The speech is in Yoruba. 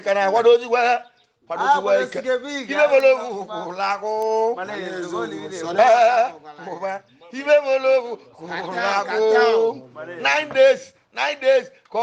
ka na-akwado ojikwa ya nine days nine days